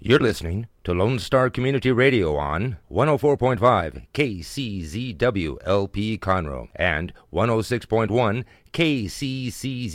You're listening to Lone Star Community Radio on 104.5 KCZW LP Conroe and 106.1 KCCZ